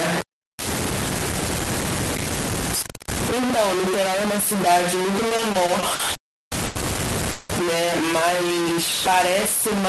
Então, Niterói é uma cidade muito menor né? Mas parece